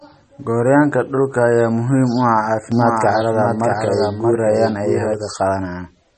Gooryaanka dhulka ayaa muhiim u ah caafimaadka carrada, marka ay guurayaan ayay hawada ka qaadaan.